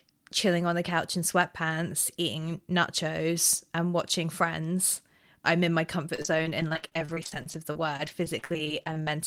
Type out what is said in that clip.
chilling on the couch in sweatpants, eating nachos, and watching Friends, I'm in my comfort zone in like every sense of the word, physically and